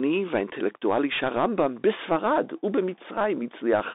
והאינטלקטואלי שהרמב"ם בספרד ובמצרים הצליח.